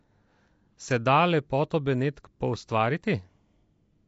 Se da lepoto Benetk poustvariti?